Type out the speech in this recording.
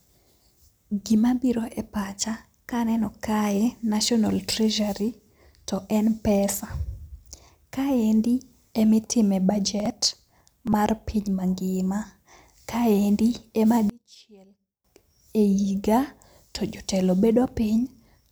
Gima biro e pacha kaneno kae National Treasury to en pesa. Kaendi emitime bajet mar piny mangima. Kaendi ema dichiel e higa to jotelo bedo piny